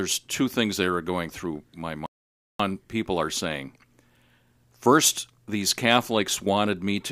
there's two things that are going through my mind. One, people are saying, first, these Catholics wanted me to